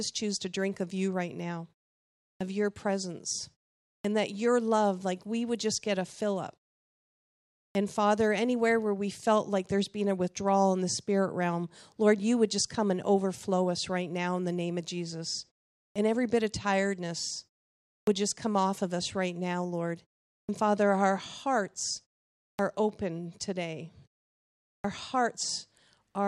just choose to drink of you right now, of your presence, and that your love, like we would just get a fill up and Father, anywhere where we felt like there's been a withdrawal in the spirit realm, Lord, you would just come and overflow us right now in the name of Jesus. And every bit of tiredness would just come off of us right now, Lord. And Father, our hearts are open today. Our hearts